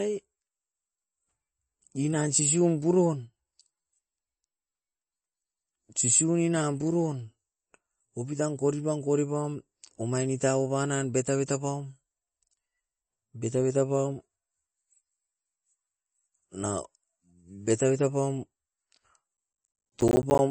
tanai inan sisiun purun. Sisiun inam purun opitan koripam, koripam omain itauban nan betabet apaum. Betabeta paum na betabeta paum toupam